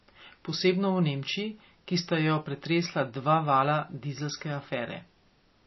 Posebno v Nemčiji, ki sta jo pretresla dva vala dizelske afere.